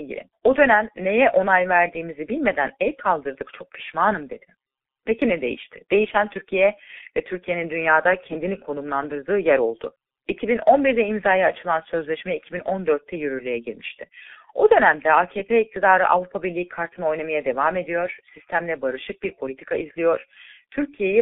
ilgili o dönem neye onay verdiğimizi bilmeden el kaldırdık çok pişmanım dedi. Peki ne değişti? Değişen Türkiye ve Türkiye'nin dünyada kendini konumlandırdığı yer oldu. 2011'de imzaya açılan sözleşme 2014'te yürürlüğe girmişti. O dönemde AKP iktidarı Avrupa Birliği kartını oynamaya devam ediyor, sistemle barışık bir politika izliyor, Türkiye'yi